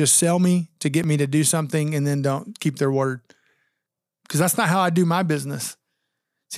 just sell me to get me to do something and then don't keep their word. Because that's not how I do my business. See,